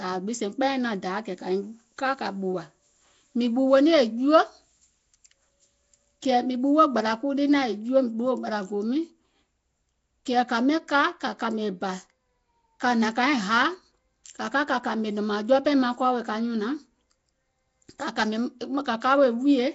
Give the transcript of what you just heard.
gbiŋ, sèè mìŋ kpɛɛyɛ̀ naȧŋ dȧa kɛ̀ kȧiŋ ka kȧ ɓùwȧ, mìŋ ɓùwò niìŋ è juo, kɛ̀ mìŋ ɓuwo gbȧlȧ kuu lii naȧŋ juo, mìŋ ɓuwo gbȧlȧ goo miiŋ, kɛ̀ kȧ ɓɛìŋ ka kȧ kȧmè bȧ, kȧ hnȧŋ kȧiŋ haȧ, kȧ ka kȧmè nɔ̀ŋ mȧȧŋ jɔɔ paìŋ wɔŋ maŋ kɔɔ̀ wèè ka nyunȧŋ, kȧ ka wèè wùìyè,